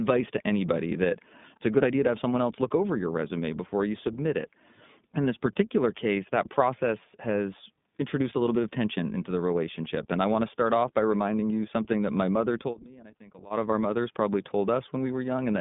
advice to anybody that it's a good idea to have someone else look over your resume before you submit it. In this particular case, that process has introduced a little bit of tension into the relationship. And I want to start off by reminding you something that my mother told me, and I think a lot of our mothers probably told us when we were young, and